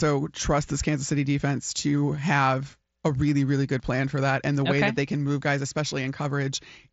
also trust this Kansas City defense to have a really, really good plan for that. And the way okay. that they can move guys, especially in coverage